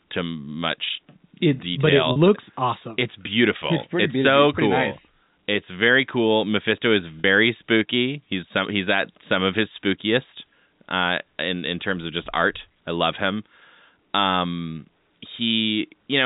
to much it, detail, but it looks awesome. It's beautiful. It's, pretty it's beautiful. so it's cool. Nice. It's very cool. Mephisto is very spooky. He's some. He's at some of his spookiest uh, in in terms of just art. I love him. Um, he, you know,